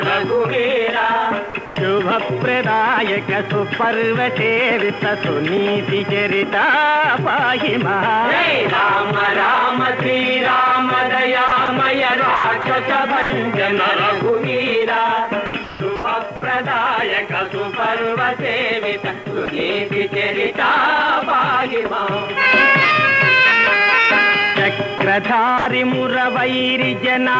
రఘువీర శివప్రదాయక సుపర్వసేవిత సునీతి చరిత పాహి రామ రామ శ్రీరామ దయామయ రాక్షస భంజన ధారి మురవైరి